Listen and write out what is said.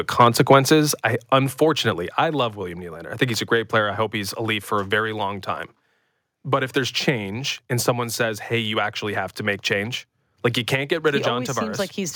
consequences. I unfortunately, I love William Nylander. I think he's a great player. I hope he's a Leaf for a very long time. But if there's change and someone says, "Hey, you actually have to make change," like you can't get rid of John Tavares. Seems like he's